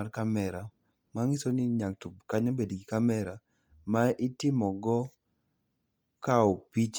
mar kamera, manyiso ni kanyo bedgi kamera ma itimogo, kawo pichni